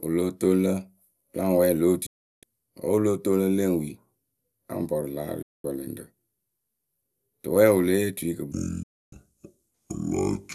wɨ lóo toŋ lǝ la ŋ wɛɛ loh otuyǝ wǝ́ wɨ lóo toŋ lǝ le ŋ wii. La ŋ pɔrʊ lah ariɛyǝ wɛlɛŋrǝ tʊwɛɛwǝ wɨ lée yee otuyǝ kɨkpɨŋkǝ wɨ láa